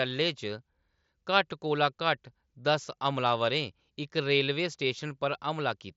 टल्ले च घट्ट कोला घट्ट दस हमलावरें इक रेलवे स्टेशन पर हमला